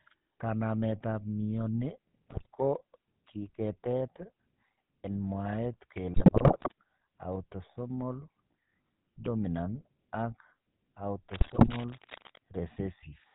Kanamet ap mioni ko kigetet en mwaet kele po autosomal dominant ak autosomal recessive.